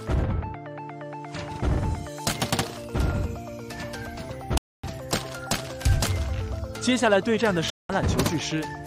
接下来对战的是榄球巨狮，